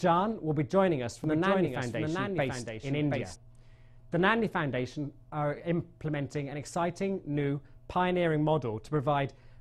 Jan will be joining us from the Naandi Foundation based in India. The Naandi Foundation are implementing an exciting new pioneering model to provide